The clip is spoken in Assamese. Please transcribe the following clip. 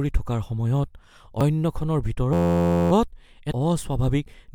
কৰি থকাৰ সময়ত অৰণ্যখনৰ ভিতৰত অস্বাভাৱিক